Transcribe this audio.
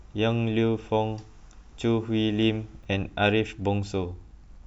Yong Lew Foong Choo Hwee Lim and Ariff Bongso